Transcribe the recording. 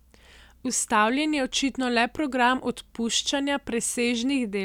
Ustavljen je očitno le program odpuščanja presežnih